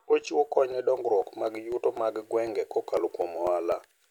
Ochiwo kony ne dongruok mar yuto mag gwenge kokalo kuom ohala.